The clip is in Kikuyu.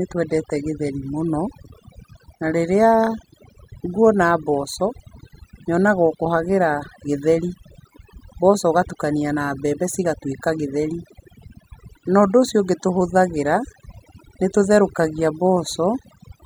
nĩtwendete gĩtheri mũno, na rĩrĩa nguona mboco, nyonaga o kũhagĩra gĩtheri, mboco ũgatukania na mbembe cigatuĩka gĩtheri. Na ũndũ ũcio ũngĩ tũhũthagĩra, nĩ tũtherũkagia mboco